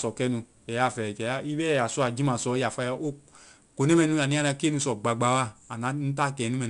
sɔ kɛnu. Kɛ ya fɛ. Kɛ ya-i bɛ i ya sɔa jiimasɔa, i yɔ o, koŋnde mɛ nu nu anu ya nua keŋ nu sɔ gba, gba wa. Ana-ŋ ta keŋ nu mɛ